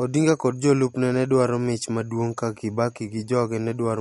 Odinga kod jolup ne nedwaro mich maduong ka Kibaki gi joge nedwaro